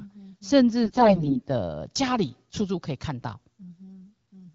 甚至在你的家里处处可以看到。嗯哼，嗯